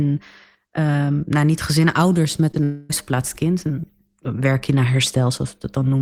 En ehm, nou, niet gezinnen, ouders met een huis geplaatst kind. een werk naar herstel, zoals we dat dan